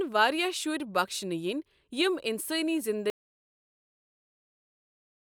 واریاہ شُرۍ بخشنہٕ ینۍ یِم انسٲنی زندگی